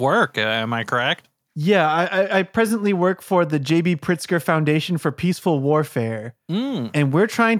work, uh, am I correct? Yeah, I, I, presently work for the J.B. Pritzker Foundation for Peaceful Warfare, mm. and we're trying